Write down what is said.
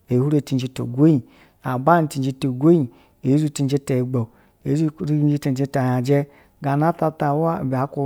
ahuree tinje te egoyi abnɛ na tijɛ te ayoyi e zuitije ti lgbu ezhe kuriji cinjɛ ta yajɛ ganatata wea ine akube